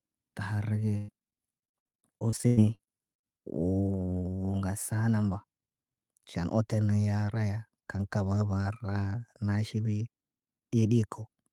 Tareeye. Oseɲi, oo ŋga sana mba. Tʃan ote naya raya, kaŋ kaba ra naʃibi. Eɗiko,